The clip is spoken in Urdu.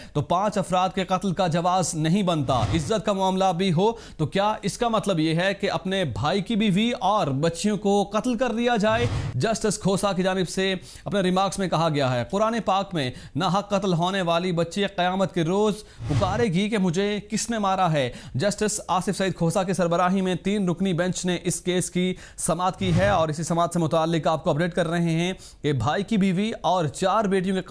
تو پانچ افراد کے قتل کا جواز نہیں بنتا عزت کا معاملہ بھی ہو تو کیا اس کا مطلب یہ ہے کہ اپنے بھائی کی بیوی اور بچیوں کو قتل کر دیا جائے جسٹس کھوسا کی جانب سے اپنے ریمارکس میں کہا گیا ہے قرآن پاک میں ناحق قتل ہونے والی بچی قیامت کے روز پکارے گی کہ مجھے کس نے مارا ہے جسٹس آصف سعید کھوسا کے سربراہی میں تین رکنی بینچ نے اس کیس کی سماعت کی ہے اور اسی سماعت سے متعلق آپ کو اپڈیٹ کر رہے ہیں کہ بھائی کی بیوی اور چار بیٹیوں کے